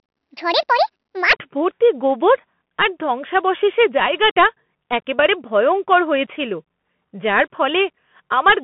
ঝড়ের পরে মাঠভর্তি গোবর আর ধ্বংসাবশেষে জায়গাটা একেবারে ভয়ঙ্কর হয়ে ছিল, যার ফলে আমার